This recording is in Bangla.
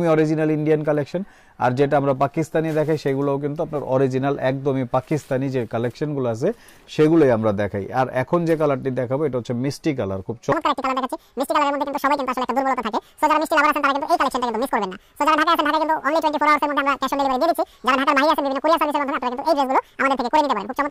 অরিজিনাল ইন্ডিয়ান কালেকশন আর যেটা আমরা পাকিস্তানি দেখাই সেগুলোও কিন্তু আপনার অরিজিনাল একদমই পাকিস্তানি যে কালেকশনগুলো আছে সেগুলোই আমরা দেখাই আর এখন যে কালারটি দেখাবো এটা হচ্ছে মিষ্টি কালার খুব চমৎকার একটি কালার দেখাচ্ছি মিষ্টি কালারের মধ্যে কিন্তু সবাই কিন্তু আসলে একটা দুর্বলতা থাকে সো যারা মিষ্টি লাভার আছেন তারা কিন্তু এই কালেকশনটা কিন্তু মিস করবেন না সো যারা ঢাকায় আছেন ঢাকায় কিন্তু অনলি টোয়েন্টি ফোর আওয়ার্সের মধ্যে আমরা ক্যাশ অন ডেলিভারি দিয়ে দিচ্ছি যারা ঢাকার বাইরে আছেন বিভিন্ন কুরিয়ার সার্ভিসের মাধ্যমে আপনারা কিন্তু এই ড্রেসগুলো আমাদের থেকে করে নিতে পারেন খুব চমৎকার